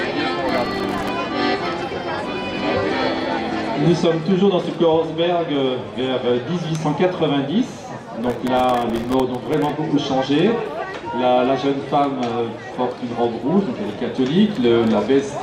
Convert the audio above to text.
Nous sommes toujours dans ce Korosberg euh, vers 1890. Euh, Donc là, les modes ont vraiment beaucoup changé. La, jeune femme euh, porte une robe rouge, donc elle est catholique, la veste